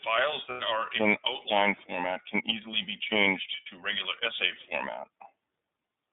Files that are in outline format can easily be changed to regular essay format.